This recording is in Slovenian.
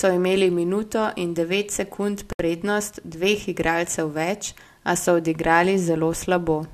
so imeli minuto in devet sekund prednost dveh igralcev več, a so odigrali zelo slabo.